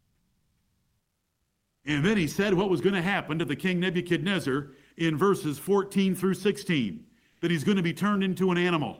And then he said what was going to happen to the king Nebuchadnezzar in verses 14 through 16 that he's going to be turned into an animal.